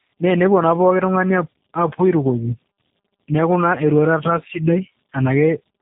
naa enepuo naa pooki tungani aapuo airukoki, neeku naa eroruata sidai anake